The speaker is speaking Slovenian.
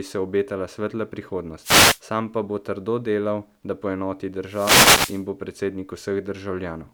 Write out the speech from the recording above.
bi se obetala svetla prihodnost, sam pa bo trdo delal, da poenoti državo in bo predsednik vseh državljanov.